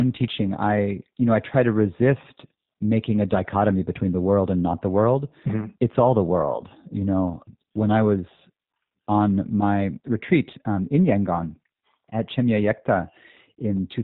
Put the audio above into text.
own teaching, I you know I try to resist making a dichotomy between the world and not the world. Mm-hmm. It's all the world, you know. When I was on my retreat um, in Yangon at Chanmyay Yeiktha in